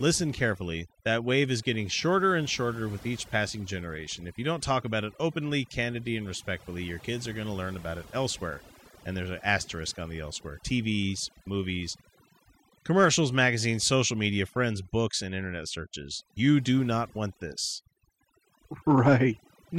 Listen carefully. That wave is getting shorter and shorter with each passing generation. If you don't talk about it openly, candidly, and respectfully, your kids are going to learn about it elsewhere. And there's an asterisk on the elsewhere TVs, movies, commercials, magazines, social media, friends, books, and internet searches. You do not want this. Right.